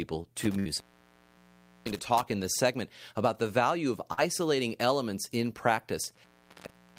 people to talk in this segment about the value of isolating elements in practice,